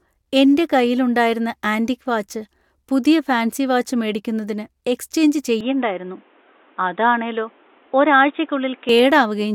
എന്‍റെ കയ്യിലുണ്ടാരുന്ന antique watch പുതിയ ഫാൻസി വാച്ച് മേടിക്കുന്നതിന് എക്സ്ചെയ്ഞ്ച് ചെയ്യണ്ടാരുന്നു, അത് ആണേലോ ഒരാഴ്ചയ്ക്കുള്ളിൽ കേടാവുകയും